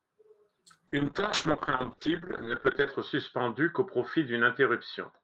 Une tâche non préemptible ne peut être suspendue qu'au profit d'une interruption.